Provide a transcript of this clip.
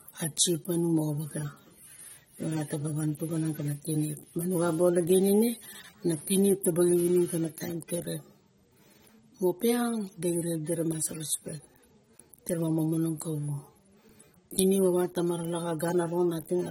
A tsip panung moxa waga nu xaiot tawa nan tup kana tirip. Ma nu xaba ologen ine na tinip taba ilep inung kara taim kirip. Ma opiang ide cirip diramas repek. Diraba manong kawu. Tinip awa tamara laxa gana ron nating a